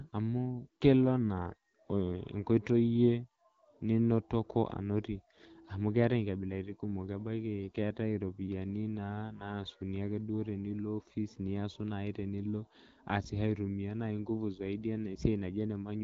amu kelo enaa enkoitoi iyie ninotoko anotie. Amu keetae inkabilaritin kumok ebaiki keetae ropiyiani naasuni ake duo tenilo office, niasu nai tenilo aasisho aitumia nai nguvu zaidi eneesiai naiji ene manual